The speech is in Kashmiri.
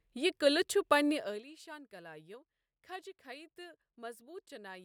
یہ قلعہ چھ پنٛنہِ عالیشان كلاییو ، کھجہِ خھیی تہٕ مضبوط چنایہ